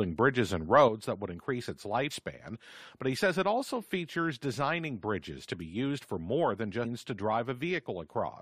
bridges and roads that would increase its lifespan, but he says it also features designing bridges to be used for more than just means to drive a vehicle across.